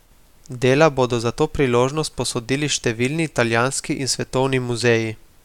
Dela bodo za to priložnost posodili številni italijanski in svetovni muzeji.